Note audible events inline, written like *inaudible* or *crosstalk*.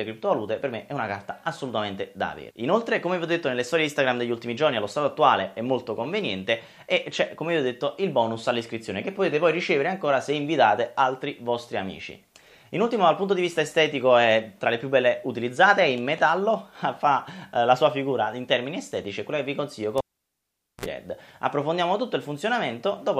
le criptovalute, per me è una carta assolutamente da avere. Inoltre, come vi ho detto nelle storie Instagram degli ultimi giorni, allo stato attuale è molto conveniente e c'è, come vi ho detto, il bonus all'iscrizione che potete poi ricevere ancora se invitate altri vostri amici. In ultimo dal punto di vista estetico è tra le più belle utilizzate, è in metallo, *laughs* fa eh, la sua figura in termini estetici e quella che vi consiglio Red. Approfondiamo tutto il funzionamento dopo